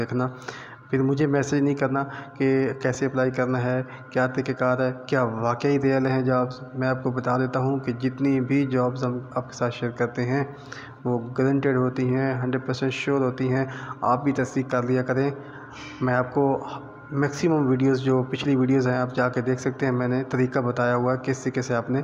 देखना फिर मुझे मैसेज नहीं करना कि कैसे अप्लाई करना है क्या तरीक़ेकार है क्या वाकई रियल हैं जॉब्स मैं आपको बता देता हूँ कि जितनी भी जॉब्स हम आपके साथ शेयर करते हैं वो गारंटेड होती हैं हंड्रेड परसेंट श्योर होती हैं आप भी तस्दीक कर लिया करें मैं आपको मैक्सिमम वीडियोस जो पिछली वीडियोस हैं आप जाके देख सकते हैं मैंने तरीका बताया हुआ है किस तरीके से आपने